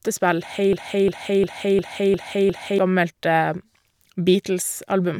spille hele gammelt Beatles-album